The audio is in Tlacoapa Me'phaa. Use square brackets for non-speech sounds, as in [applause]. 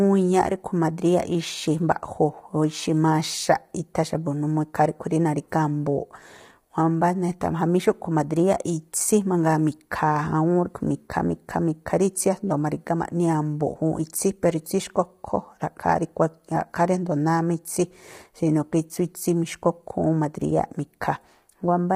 iñáꞌ ríꞌkhui̱, ma̱dríyáꞌ ixi̱ mba̱ꞌju̱ o̱ ixi̱ maxaꞌ itha xa̱bu̱ numuu ikhaa ríꞌkhui̱ rí narígá a̱mbu̱u̱ꞌ. wámbá [unintelligible] jamí xúꞌkhui̱ ma̱dríyáꞌ itsí mangaa mi̱khaa awúún ríꞌkhi̱, mi̱kha, mi̱kha, mi̱kha rí itsí a̱jndo̱o ma̱ri̱gá ma̱ꞌni a̱mbu̱ juunꞌ itsí, pero itsí xkókhó, ra̱ꞌkháá rí ra̱ꞌkhááꞌ rí a̱njdo̱o náá má itsí, sino ke tsú itsí mixkókhúún ma̱dríyáꞌ mi̱kha. Wámbá